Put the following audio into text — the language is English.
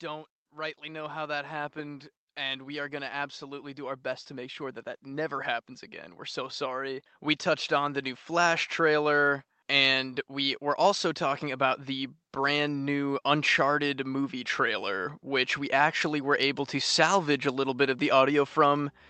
Don't rightly know how that happened, and we are going to absolutely do our best to make sure that that never happens again. We're so sorry. We touched on the new Flash trailer, and we were also talking about the brand new Uncharted movie trailer, which we actually were able to salvage a little bit of the audio from